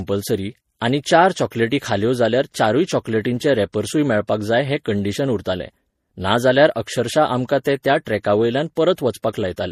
Compulsory, आनी चार चॉकलेटी खाल्यो जाल्यार चारूय चॉकलेटींचे रेपर्सुय मेळपाक जाय हें कंडिशन उरतालें. नाजाल्यार अक्षरशा आमकां ते त्या ट्रॅकावयल्यान परत वचपाक लायताले.